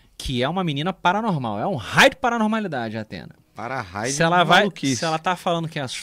que é uma menina paranormal, é um raio de paranormalidade a Atena. Para raio se ela vai, maluquice. Se ela tá falando que é